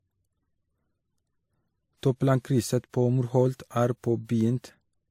Toplankrysset på Morholt er påbegynt.